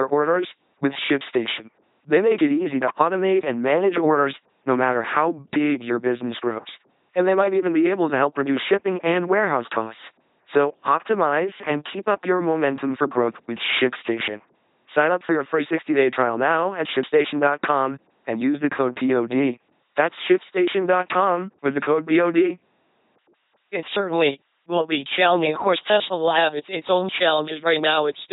your orders with ShipStation. They make it easy to automate and manage orders no matter how big your business grows. And they might even be able to help reduce shipping and warehouse costs. So optimize and keep up your momentum for growth with ShipStation. Sign up for your free 60-day trial now at shipstation.com and use the code POD. That's shipstation.com with the code POD. It certainly will be challenging. Of course, Tesla will have its its own challenges. Right now, it's